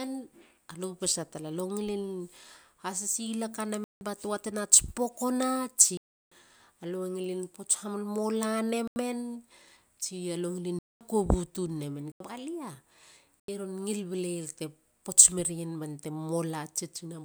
alu pesa tala. alue ngilin hasisilaka nemen ba tua te nas pukuna. tsia a lue ngilin pots hamolmola nemen tsia lue ngilin hakobu tun nemen. Gaba lia. lie ron ngil baleieg te pots merien bante mola tsitsina